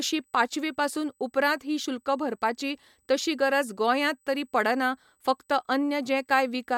जशी पाचवी पासून उपरांत ही शुल्क भरपाची तशी गरज गोंयांत तरी पडना, फक्त अन्य जें कांय विकास